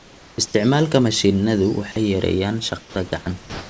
Isticmaalka mashiinadu waxay yareeyaan shaqada gacanta.